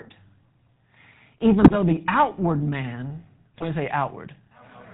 even though the outward man, somebody say outward. outward.